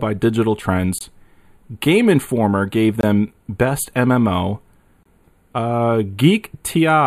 by Digital Trends. Game Informer gave them Best MMO. Uh, Geek TI,